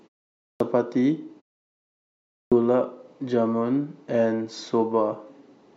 Chapati Gulab Jamun and Soba